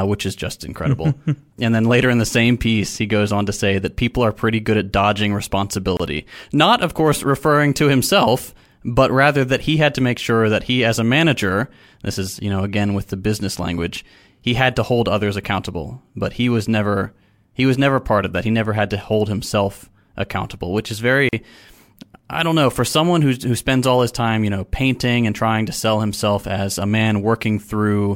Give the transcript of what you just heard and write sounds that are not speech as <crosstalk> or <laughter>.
which is just incredible. <laughs> and then later in the same piece, he goes on to say that people are pretty good at dodging responsibility. Not, of course, referring to himself, but rather that he had to make sure that he, as a manager, this is, you know, again with the business language, he had to hold others accountable. But he was never, he was never part of that. He never had to hold himself accountable, which is very I don't know, for someone who, who spends all his time, you know, painting and trying to sell himself as a man working through